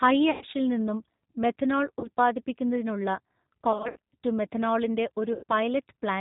ഹൈആഷില് നിന്നും മെഥനോള് ഉല്പ്പാദിപ്പിക്കുന്നതിനുള്ള coal to മെഥനോളിന്റെ ഒരു പൈലറ്റ് പ്ലാന്റ്